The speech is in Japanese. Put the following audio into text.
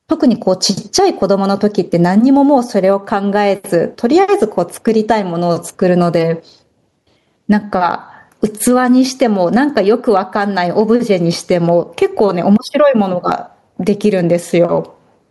特にこう、ちっちゃい子供の時って何にももうそれを考えず、とりあえずこう、作りたいものを作るので、なんか器にしてもなんかよくわかんないオブジェにしても結構ね面白いものができるんですよ。